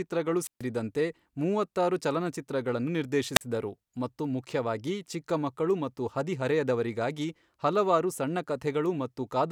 ಕಿರುಚಿತ್ರಗಳು ಸೇರಿದಂತೆ ಮೂವತ್ತಾರು ಚಲನಚಿತ್ರಗಳನ್ನು ನಿರ್ದೇಶಿಸಿದರು ಮತ್ತು ಮುಖ್ಯವಾಗಿ ಚಿಕ್ಕ ಮಕ್ಕಳು ಮತ್ತು ಹದಿಹರೆಯದವರಿಗಾಗಿ ಹಲವಾರು ಸಣ್ಣ ಕಥೆಗಳು ಮತ್ತು